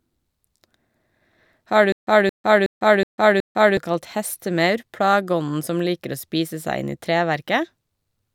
Har du kalt hestemaur, plageånden som liker å spise seg inn i treverket?